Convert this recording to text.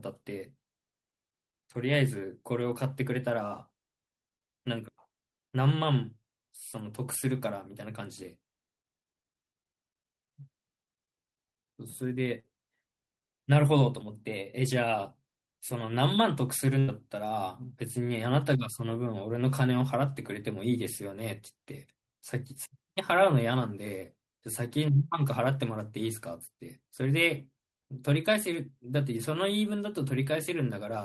たって、とりあえずこれを買ってくれたら、なんか、何万、その得するから、みたいな感じで。それで、なるほどと思って、え、じゃあ、その何万得するんだったら、別にあなたがその分俺の金を払ってくれてもいいですよね、って言って、先、先に払うの嫌なんで、じゃあ先に何万か払ってもらっていいですか、って言って。それで、取り返せる、だってその言い分だと取り返せるんだから、